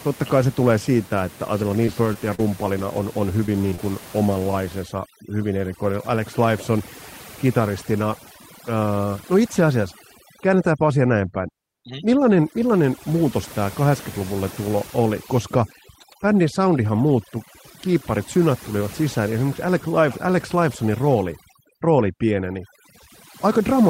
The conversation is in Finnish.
Totta kai se tulee siitä, että ajatellaan Neil ja rumpalina on, on hyvin niin kuin omanlaisensa, hyvin erikoinen. Alex Lifeson kitaristina. Öö, no itse asiassa, käännetäänpä asia näin päin. Mhm. Millainen, millainen muutos tämä 80-luvulle tulo oli? Koska bändin soundihan muuttui, kiipparit, synat tulivat sisään. Ja esimerkiksi Alex, Life, Alex Lifesonin rooli, rooli pieneni. Aika dramaattinen